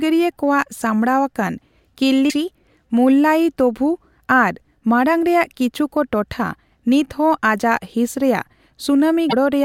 ᱦᱩᱞᱜᱟᱹᱨᱤᱭᱟᱹ ᱠᱚᱣᱟᱜ ᱥᱟᱢᱲᱟᱣ ᱟᱠᱟᱱ ᱠᱤᱞᱤᱱᱳᱪᱪᱤ, ᱢᱩᱞᱞᱟᱭᱛᱤᱵᱷᱩ ᱟᱨ ᱢᱟᱲᱟᱝ ᱨᱮᱭᱟᱜ ᱠᱤᱪᱷᱩᱠ ᱴᱚᱴᱷᱟ ᱱᱤᱛ ᱦᱚᱸ ᱟᱡᱟᱜ ᱦᱤᱸᱥ ᱨᱮᱭᱟᱜ ᱥᱩᱱᱟᱢᱤ ᱜᱚᱲᱚ